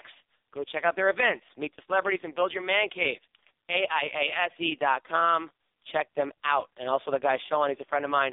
next. Go check out their events, meet the celebrities, and build your man cave. AIASE.com. Check them out. And also the guy Sean, he's a friend of mine.